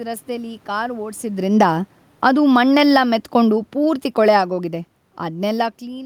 ರಸ್ತೆಲಿ car ಓಡ್ಸಿದ್ರಿಂದ ಅದು ಮಣ್ಣೆಲ್ಲ ಮೆತ್ಕೊಂಡು ಪೂರ್ತಿ ಕೊಳೆ ಆಗೋಗಿದೆ. ಅದ್ನೆಲ್ಲ ಕ್ಲೀನ್‌